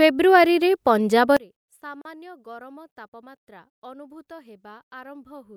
ଫେବୃଆରୀରେ ପଞ୍ଜାବରେ ସାମାନ୍ୟ ଗରମ ତାପମାତ୍ରା ଅନୁଭୂତ ହେବା ଆରମ୍ଭହୁଏ